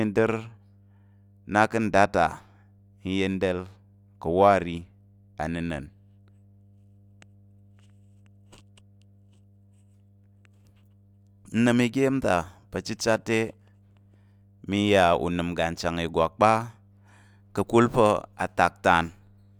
dər nna ka̱ nda ta nyenda̱l ka̱ awo ari anənna̱n nəm oga iya̱m ta te, mi yà unəm uga chang ìgwak kpa ka̱kul pa̱ atak ntan